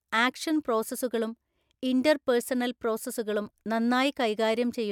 action പ്രോസസുകളും ഇൻറ്റർപേർസണല്‍ പ്രോസസുകളും നന്നായി കൈകാര്യം